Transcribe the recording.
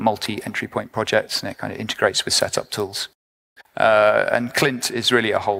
multi-entry point projects, and it kind of integrates with setup tools. Uh, and Clint is really a whole